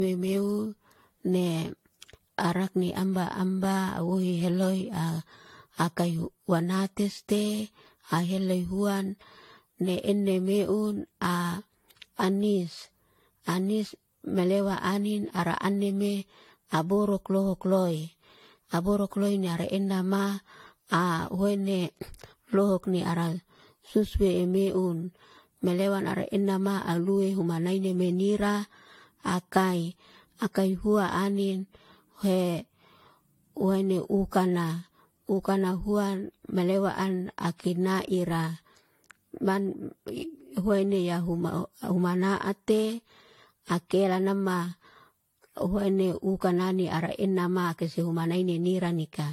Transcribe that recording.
meu, ne arakne amba amba, wohi heloy a akai wanateste, ai heloy huan, ne ene meun a anis. Anis melewa anin, ara anime, aborok lohokloy. Aborok kloy ni ara ena ma, ahuene lohokni ara suswe emeun. Melewan ara ena ma, alue humanaine menira, akai. Akai hua anin, hwe waneu ukana. Ukana huan melewa an akinaira. Man i huane ya huma o humana'ate, akeranama huane ukanane ara ena ma kysehumanaine niranika.